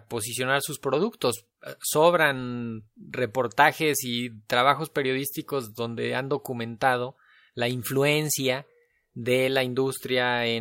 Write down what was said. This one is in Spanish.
posicionar sus productos. Eh, sobran reportajes y trabajos periodísticos donde han documentado la influencia de la industria